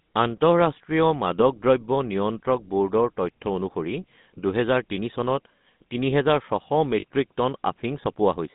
আন্তঃৰাষ্ট্ৰীয় মাদক দ্ৰব্য নিয়ন্ত্ৰক ব’ৰ্ডৰ তথ্য অনুসৰি, ২০০৩ চনত ৩৬০০ মেট্ৰিক টন আফিং চপোৱা